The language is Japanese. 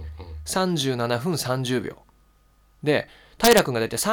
37分30秒で平君が大体